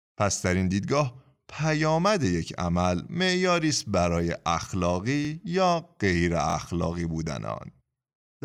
پس در این دیدگاه پیامد یک عمل معیاری است برای اخلاقی یا غیر اخلاقی بودن آن